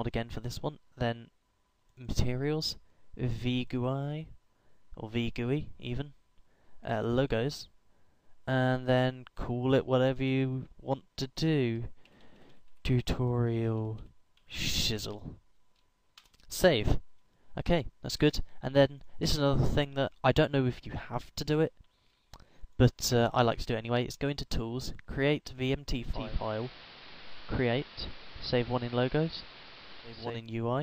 mod again for this one, then materials, VGUI, or VGUI even, uh, logos, and then call it whatever you want to do. Tutorial shizzle. Save. Okay, that's good. And then this is another thing that I don't know if you have to do it, but uh, I like to do it anyway, is go into Tools, Create VMT File, Create, Save One in Logos, Save One in UI,